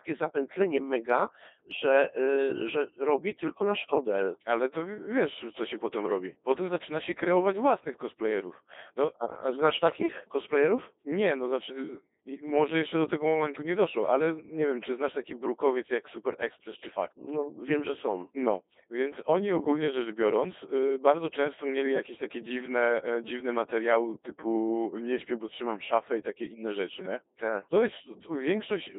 takie zapętlenie mega, że, y, że robi tylko na szkodę. Ale to wiesz, co się potem robi. Potem zaczyna się kreować własnych cosplayerów. No, a, a znasz takich cosplayerów? Nie, no znaczy i może jeszcze do tego momentu nie doszło, ale nie wiem, czy znasz taki brukowiec jak Super Express czy Fakt? No, wiem, że są. No, więc oni ogólnie rzecz biorąc, y, bardzo często mieli jakieś takie dziwne, e, dziwne materiały typu nie śpię, bo trzymam szafę i takie inne rzeczy, nie? Tak. To jest większość,